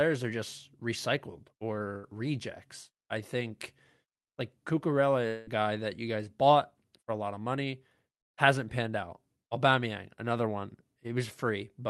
players are just recycled or rejects. I think like Cucurella guy that you guys bought for a lot of money, hasn't panned out. Aubameyang, another one. It was free,